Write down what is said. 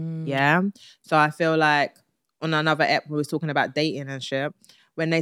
Mm. Yeah. So I feel like on another app we were talking about dating and shit. When they